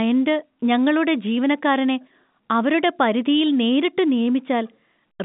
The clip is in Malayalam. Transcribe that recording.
ക്ലയന്‍റ് ഞങ്ങളുടെ ജീവനക്കാരനെ അവരുടെ പരിധിയിൽ നേരിട്ട് നിയമിച്ചാൽ